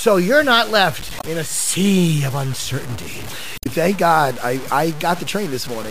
So you're not left in a sea of uncertainty. Dude, thank God I, I got the train this morning.